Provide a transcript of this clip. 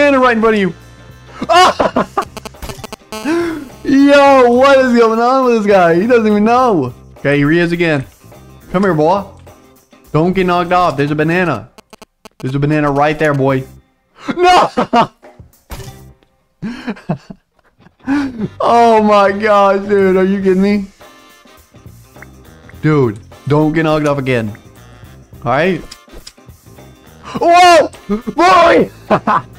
right in front of you! Ah! Yo, what is going on with this guy? He doesn't even know. Okay, here he is again. Come here, boy. Don't get knocked off. There's a banana. There's a banana right there, boy. No! oh my gosh, dude. Are you kidding me? Dude, don't get knocked off again. Alright? Whoa! Boy!